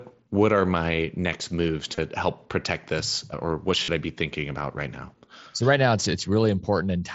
what are my next moves to help protect this or what should i be thinking about right now so right now it's it's really important and